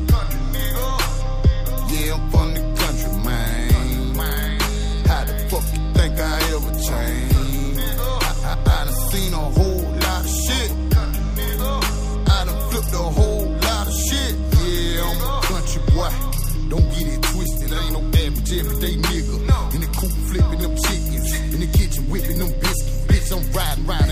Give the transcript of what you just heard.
seen a whole lot of shit. I done flipped a whole lot of shit. Yeah, I'm a country boy. Don't get it twisted. I ain't no average everyday nigga. In the coop flipping them chickens. In the kitchen whipping them biscuits. Bitch, I'm riding, riding,